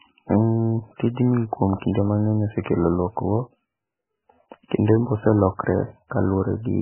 Tijni kuom kinde mang'eny osekelo lokruok, kendo embo selokre kaluwore gi